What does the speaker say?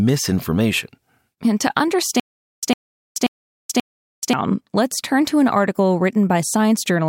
misinformation. And to understand down, let's turn to an article written by science journalist